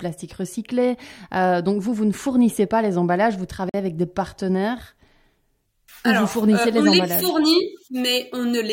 plastique recyclé Donc vous, vous ne fournissez pas les emballages, vous travaillez avec des partenaires. Alors, les on les fournit, mais on ne les